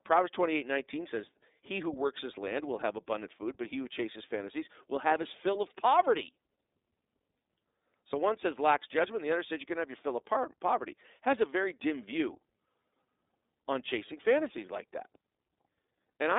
Proverbs 28 19 says, He who works his land will have abundant food, but he who chases fantasies will have his fill of poverty. So one says lacks judgment, the other says you are going to have your fill of poverty. Has a very dim view on chasing fantasies like that. And I